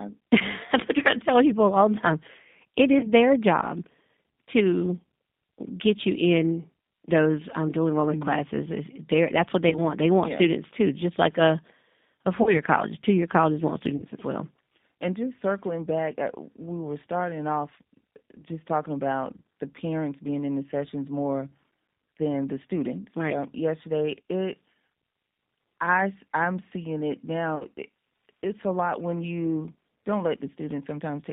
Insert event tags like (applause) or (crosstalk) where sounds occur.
I, (laughs) That's what I try to tell people all the time. It is their job to get you in those um, dual enrollment mm-hmm. classes. Is there? That's what they want. They want yeah. students too, just like a a four year college. Two year colleges want students as well. And just circling back, uh, we were starting off just talking about the parents being in the sessions more than the students. Right. Um, yesterday, it I I'm seeing it now. It, it's a lot when you don't let the students sometimes take